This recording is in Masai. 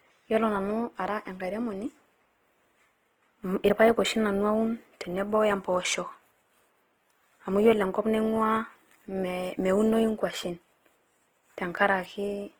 Yiolo nanu ara enkairemoni irpaek oshi nanu aun tenebo o empoosho. Amu ore enkop naing`ua meunoi nkuashen tenkaraki